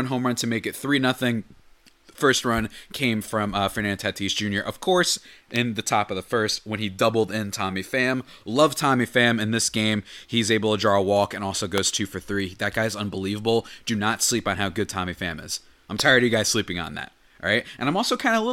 home run to make it three nothing. First run came from uh, Fernando Tatis Jr. Of course, in the top of the first when he doubled in Tommy Pham. Love Tommy Pham in this game. He's able to draw a walk and also goes two for three. That guy's unbelievable. Do not sleep on how good Tommy Pham is. I'm tired of you guys sleeping on that. All right. And I'm also kind of a little